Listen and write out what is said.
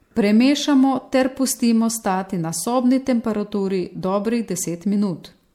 Premešamo ter pustimo stati na sobni temperaturi dobrih deset minut.